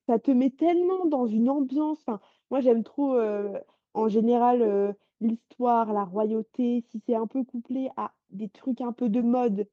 ça te met tellement dans une ambiance. Enfin, moi, j'aime trop, euh, en général, euh, l'histoire, la royauté, si c'est un peu couplé à des trucs un peu de mode